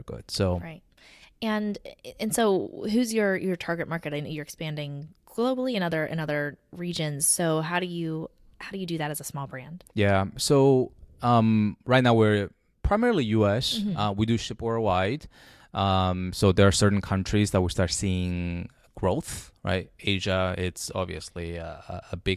goods so right and and so who's your your target market i know you're expanding globally in other in other regions so how do you how do you do that as a small brand yeah so um, right now we're primarily us mm-hmm. uh, we do ship worldwide um, so there are certain countries that we start seeing growth, right? Asia, it's obviously a, a big